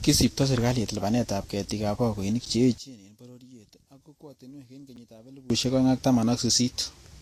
Kisipto serkalit lipanetab ketik ab bokoinik che echen en bororiet ak kokwotinwek en kenyitab elfusiek oeng ak taman ak sisit.